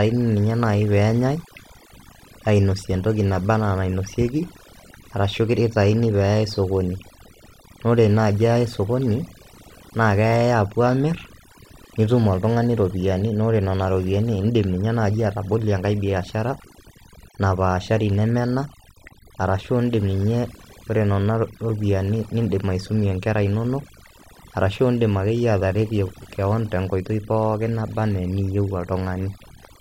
kitayuni ninye naaji peenyae ainosie entoki naba anaa enainosieki, arashu kitayni pee eyae sokoni, naa ore naaji eyae sokoni, naa keyae apuo amir, nit oltungani iropiyiani inonok, ore Nena ropiyiani idim ninye naaji atabolie enkae biashara napaashari neme ena, ashu idim ninye, ore Nena ropiyiani idim aisumie nkera inonok arashu idim akeyie ateretie keon, tenkoitoi pookin naba anaa eniyieu oltungani.